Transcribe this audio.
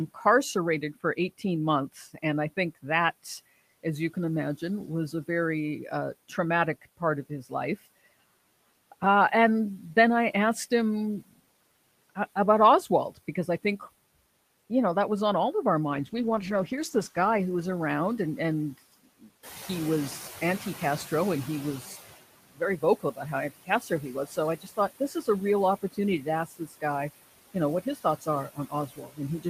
incarcerated for eighteen months, and I think that, as you can imagine, was a very uh, traumatic part of his life. Uh, and then I asked him uh, about Oswald because I think you know that was on all of our minds we wanted to know here's this guy who was around and and he was anti Castro and he was very vocal about how anti Castro he was. So I just thought this is a real opportunity to ask this guy, you know, what his thoughts are on Oswald. And he just